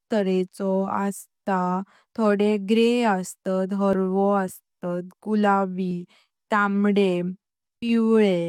तारेचे अस्तात। थोडे ग्रे अस्तात, हरवो, गुलाबी, तांबडे, पिवळे